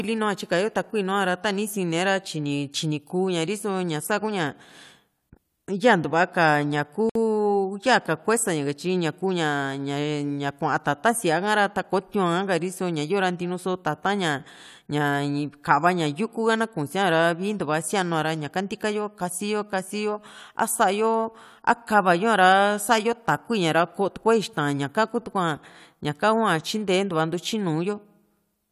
nua tyikayo takui nuára tani sine ra tyini tyini kuu ña riso ña saa ku´ña yantua ka ñaku yaka kuesa ña tyi ñaku ña ña kuaa tata´n siaa ha´ra ta kò´o tiu´n ka´ri so ña yoo ra ntinu so tata´n ña ña kava ña yuku na kuu siaa ra viintua sianu´a ra ñaka ntikayo kasi yo ksi a sa´yo kava yo´a ra sa´yo takui ña ra koo tue ixta ñaka kutua ñaka hua tyinte ntua ntutyinu yo